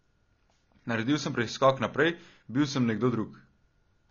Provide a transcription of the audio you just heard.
Naredil sem preskok naprej, bil sem nekdo drug.